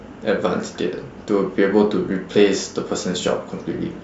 advanced yet to be able to replace the person's job completely